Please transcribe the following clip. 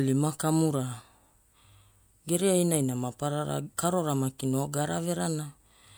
kamura geria inaina maparara karora maki no garaverana.